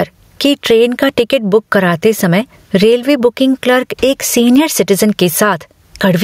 कर कि ट्रेन का टिकट बुक कराते समय रेलवे बुकिंग क्लर्क एक सीनियर सिटिज़न के साथ कड़वी